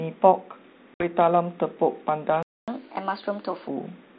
Mee Pok Kuih Talam Tepong Pandan and Mushroom Tofu